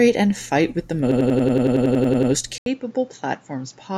and fight with the most capable platforms possible.